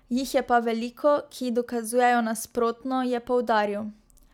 Jih je pa veliko, ki dokazujejo nasprotno, je poudaril.